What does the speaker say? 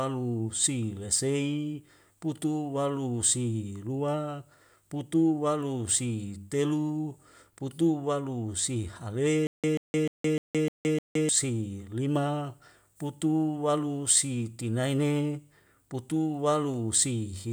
walu si lesei, putu walu si lua, putu walu si telu, putu walu si hale, si lima, putu walu si tinaene, putu walu si